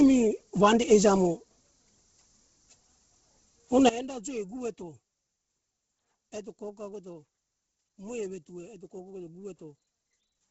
wande eija mo una enda joi guweto eto ko kagoto mo ewetue eto koguweto guweto